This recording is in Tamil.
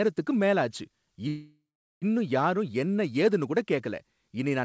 மணிநேரத்துக்கு மேல ஆச்சு, இன்னும் யாரும் என்ன ஏதுனு கூட கேக்கல. இனி